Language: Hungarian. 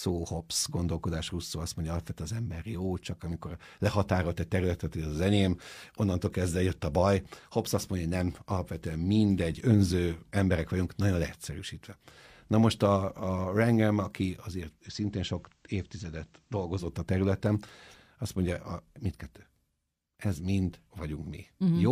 hops gondolkodás, russzó azt mondja, alapvetően az ember jó, csak amikor lehatárolt egy területet, ez az enyém, onnantól kezdve jött a baj. Hops azt mondja, nem, alapvetően mindegy, önző emberek vagyunk, nagyon leegyszerűsítve. Na most a, a Rangem, aki azért szintén sok évtizedet dolgozott a területen, azt mondja, a, mindkettő. Ez mind vagyunk mi. Uh-huh.